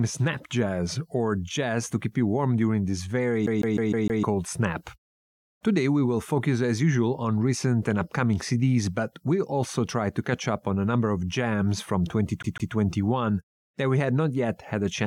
Snap Jazz or Jazz to keep you warm during this very cold snap. Today we will focus as usual on recent and upcoming CDs, but we'll also try to catch up on a number of jams from 2021 that we had not yet had a